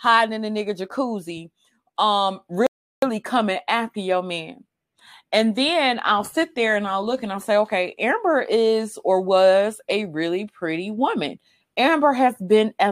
hiding in the nigga jacuzzi, um, really coming after your man. And then I'll sit there and I'll look and I'll say, okay, Amber is or was a really pretty woman. Amber has been at